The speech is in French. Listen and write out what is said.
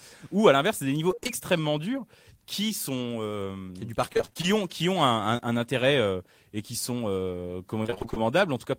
Ou à l'inverse, c'est des niveaux extrêmement durs qui sont euh, du par qui ont qui ont un, intérêt euh, et qui sont euh, comment dire recommandables en tout cas